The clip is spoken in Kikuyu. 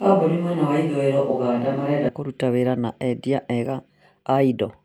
kambuni mwena wa ithũĩro Uganda marenda kũruta wĩra na endia eega aindo